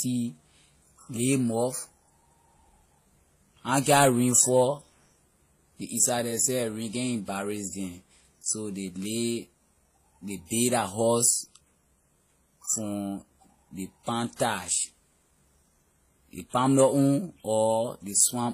see ley mouth I na care how rain fall ley inside the seh rain can't embarass them so they lay ley build la house from ley palmtach ley palm nut own or ley swamp